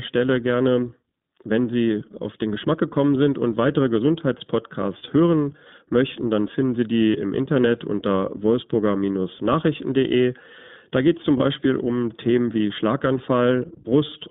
Stelle gerne wenn Sie auf den Geschmack gekommen sind und weitere Gesundheitspodcasts hören möchten, dann finden Sie die im Internet unter wolfsburger-nachrichten.de. Da geht es zum Beispiel um Themen wie Schlaganfall, Brust-